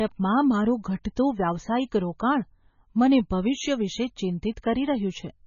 સ્ટાર્ટઅપમાં મારું ઘટતું વ્યાવસાયિક રોકાણ મને ભવિષ્ય વિશે ચિંતિત કરી રહ્યું છે.